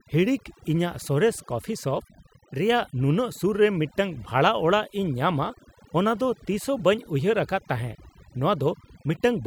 ᱦᱤᱲᱤᱠ (ᱤᱧᱟᱹᱜ ᱥᱚᱨᱮᱥ coffee shop) ᱨᱮᱭᱟᱜ ᱱᱩᱱᱟᱹᱜ ᱥᱩᱨ ᱨᱮ ᱢᱤᱫᱴᱟᱝ ᱵᱷᱟᱲᱟ ᱚᱲᱟᱜ ᱤᱧ ᱧᱟᱢᱟ ᱚᱱᱟᱫᱚ ᱛᱤᱥ ᱦᱚᱸ ᱵᱟᱹᱧ ᱩᱭᱦᱟᱹᱨ ᱟᱠᱟᱫ ᱛᱟᱦᱮᱸ ᱾ ᱱᱚᱶᱟ ᱫᱚ ᱢᱤᱫᱴᱟᱝ